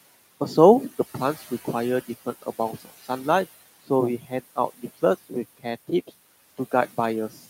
also the plants require different amounts of sunlight so we hand out leaflets with care tips to guide buyers